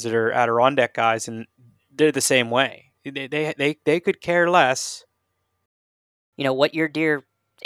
that are Adirondack guys, and they're the same way. They they they, they could care less you know what your deer